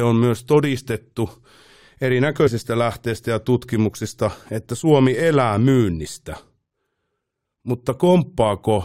on myös todistettu erinäköisistä lähteistä ja tutkimuksista, että Suomi elää myynnistä – mutta komppaako